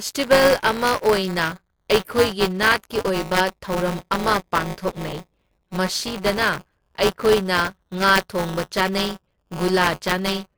festival ꯑꯃ ꯑꯣꯢꯅ ꯑꯩꯈꯣꯏꯒꯤ ꯅꯥꯠꯀꯤ ꯑꯣꯏꯕ ꯊꯧꯔꯝ ꯑꯃ ꯄꯥꯡꯊꯣꯛꯅꯩ, ꯃꯁꯤꯗꯅ ꯑꯩꯈꯣꯏꯅ ꯉꯥ ꯊꯣꯡꯕ ꯆꯥꯅꯩ, ꯒꯨꯂꯥ ꯆꯥꯅꯩ,